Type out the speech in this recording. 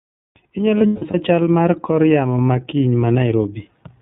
Inyalo nyisa chal mar kor yamo ma kiny ma Nairobi?